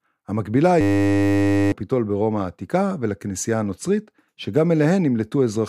המקבילה הקפיטול ברומא העתיקה ולכנסייה הנוצרית, שגם אליהן נמלטו אזרחים